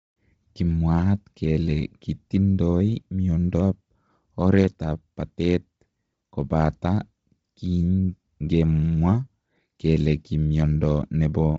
Kimwaat kele kitindoi miondo ap oreet ap bateet kobata kinygemwa kele ki miondonepo